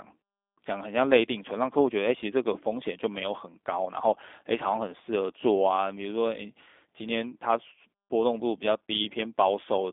样，讲很像类定存，让客户觉得哎，其实这个风险就没有很高，然后哎，好像很适合做啊。比如说哎，今天他。波动度比较低、偏保守